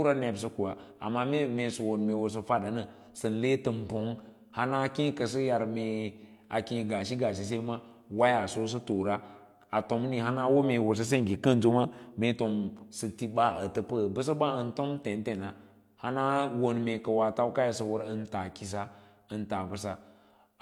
kura nebsa kuwa amma mee sawon mee wosa fada na soan le ta bong hana kee kasa yara a kee ga shi geshi sa waya sosa toora atomni hana wo mee wosa sengge kanso mee tomsa ti baa ta paa bas aba an tom tentena hana won mee ka taukaya sawar antaa kiss an taa mbasa